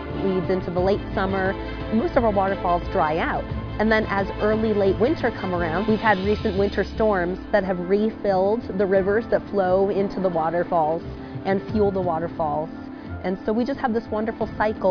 leads into the late summer, most of our waterfalls dry out. And then as early, late winter come around, we've had recent winter storms that have refilled the rivers that flow into the waterfalls and fuel the waterfalls. And so we just have this wonderful cycle